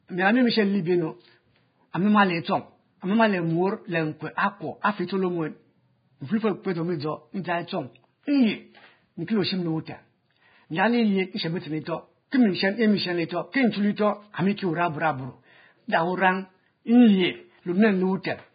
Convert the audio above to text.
ami shero libu nu amimu le itchong mour le nkue akuo afe etchong le muen nfulifu akpe pke a dzomi dzo ndzang itchong nlie nri ki le oshem le wutem nlielie nshan bitem litoh ki nshen le amishen litoh kineha lito amilie wurang aburabuo, nzang wurong nlie le linem lewutem